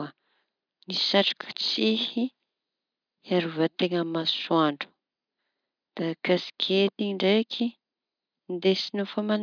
koa. Satroky tsihy hiarovan-teña amy masoandro, da kasikety ndraiky ndesy nefa